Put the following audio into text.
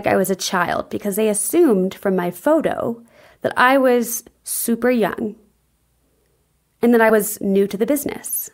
I was a child because they assumed from my photo that I was super young and that I was new to the business.